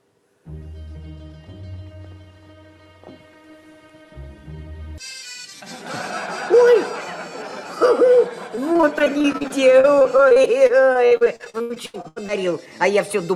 Вот они где. Ой, ой, ой, внучок подарил. А я все